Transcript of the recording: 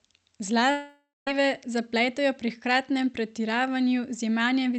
Zlasti zadeve zapletejo pri hkratnem pretiravanju z jemanjem